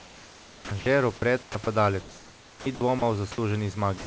Anže Ropret, napadalec: 'Ni dvoma o zasluženi zmagi.